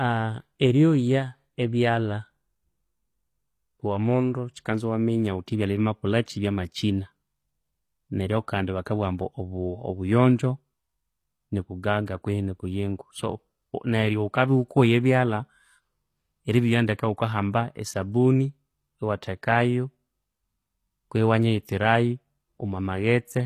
eryoya ebyalha, iwe mundu kikanza iwaminya ghuthi ebyalha byama kina. Neryo kandi bakabugha ambu obuyonjo ni bugaga kwehi ni buyingo neryo ghukabya ghukoya ebyalha, eribyoya ndeke ghukamba esabuni iwathekayo kwehi iwnyighitsirayo omwa maghetse